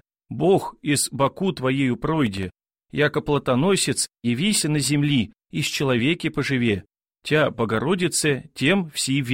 Бог из Баку Твоею пройди, яко платоносец явися на земли, из человеки поживе, тя Богородице тем все